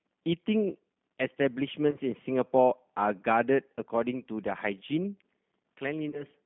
eating establishments in Singapore are according to their hygiene cleanliness